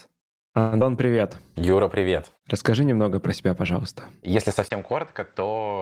Антон, привет. Юра, привет. Расскажи немного про себя, пожалуйста. Если совсем коротко, то я